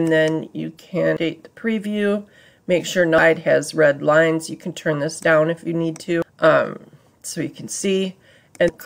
then you can update the preview. Make sure nothing inside has red lines. You can turn this down if you need to um, so you can see. And